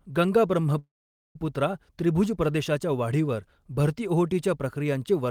गंगा ब्रह्मपुत्रा त्रिभुज प्रदेशाच्या वाढीवर भरती ओहोटीच्या प्रक्रियांचे